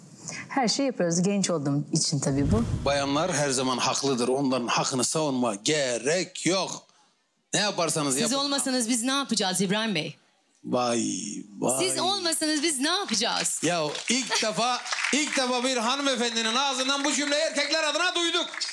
Her şey yapıyoruz. Genç olduğum için tabii bu. Bayanlar her zaman haklıdır. Onların hakkını savunma gerek yok. Ne yaparsanız Siz olmasanız biz ne yapacağız İbrahim Bey? Vay vay. Siz olmasanız biz ne yapacağız? Ya ilk defa ilk defa bir hanımefendinin ağzından bu cümleyi erkekler adına duyduk.